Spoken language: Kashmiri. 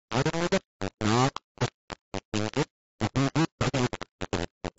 پہاڑن منز اكھ خوفناك گۄپھ آسنہٕ كِنہِ ٲسۍ مُہِم جوٗ دویہ لٕٹہِ اتھ متعلق سونچان